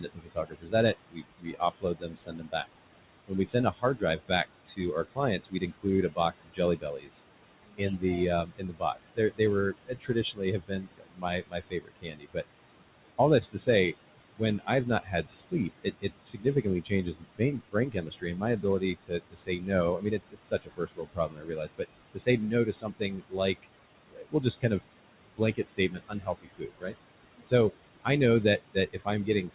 it to photographers, edit, we we offload them, send them back. When we send a hard drive back to our clients, we'd include a box of Jelly Bellies. Amazing. in the um, in the box. They they were traditionally have been my my favorite candy. But all this to say, when I've not had sleep, it, it significantly changes brain, brain chemistry and my ability to to say no. I mean, it's it's such a first world problem, I realize, but to say no to something like we'll just kind of blanket statement unhealthy food right mm so i know that that if i'm getting